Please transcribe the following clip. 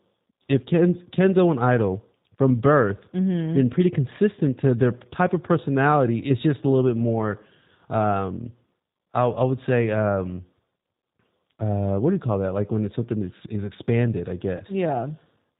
If Ken's, Kenzo and Idol from birth mm-hmm. been pretty consistent to their type of personality, it's just a little bit more. Um, I, I would say, um, uh, what do you call that? Like when it's something that's is expanded, I guess. Yeah.